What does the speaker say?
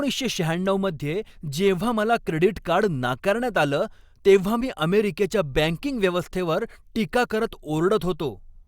एकोणीसशे शहाण्णऊ मध्ये जेव्हा मला क्रेडिट कार्ड नाकारण्यात आलं तेव्हा मी अमेरिकेच्या बँकिंग व्यवस्थेवर टीका करत ओरडत होतो.